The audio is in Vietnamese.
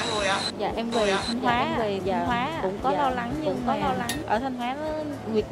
người ạ. Dạ em về Thanh Hóa, dạ cũng có lo lắng nhưng mà ở Thanh Hóa nó, Việt